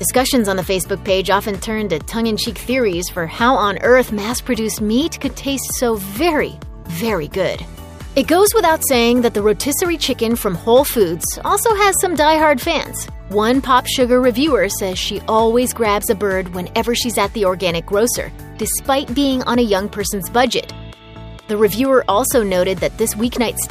Discussions on the Facebook page often turn to tongue-in-cheek theories for how on earth mass-produced meat could taste so very, very good. It goes without saying that the rotisserie chicken from Whole Foods also has some die-hard fans. One Pop Sugar reviewer says she always grabs a bird whenever she's at the organic grocer, despite being on a young person's budget. The reviewer also noted that this weeknight